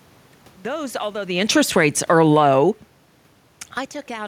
those although the interest rates are low. I took out